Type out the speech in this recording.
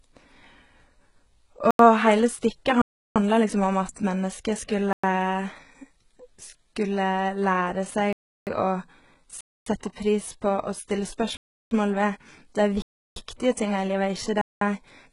Og heile stykket handlet liksom om at mennesket skulle skulle lære seg å sette pris på og stille spørsmål ved de viktige tinga i livet og ikke de